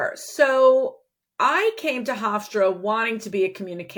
So I came to Hofstra wanting to be a communications